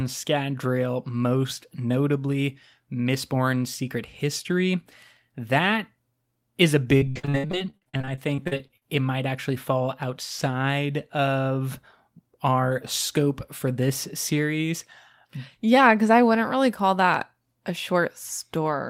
Scadrial, most notably Mistborn Secret History. That is a big commitment, and I think that it might actually fall outside of our scope for this series. Yeah, because I wouldn't really call that a short story.